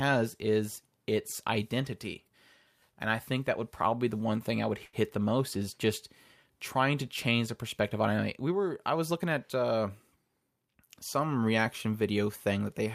has is its identity. And I think that would probably be the one thing I would hit the most is just trying to change the perspective on anime. We were, I was looking at uh, some reaction video thing that they